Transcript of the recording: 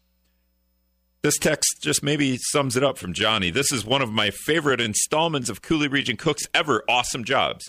this text just maybe sums it up from Johnny. This is one of my favorite installments of Coulee Region Cooks ever. Awesome job.